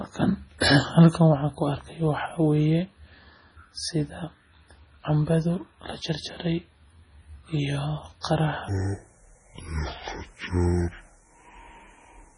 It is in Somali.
Halkan waxaan ku arko waxaa waye sida canbada la jarjare iyo qaraha iyo qajaar